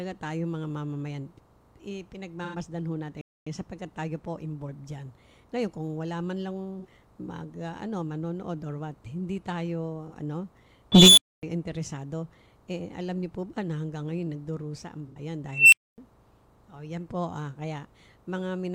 tayo mga mamamayan ipinagmamasdan ho natin sapagkat tayo po involved diyan ngayon kung wala man lang mag uh, ano manonood or what. Hindi tayo ano, interesado. Eh alam niyo po ba na hanggang ngayon nagdurusa ang bayan dahil O oh, yan po ah kaya mga